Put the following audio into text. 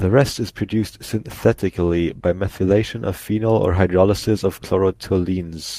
The rest is produced synthetically, by methylation of phenol or hydrolysis of chlorotoluenes.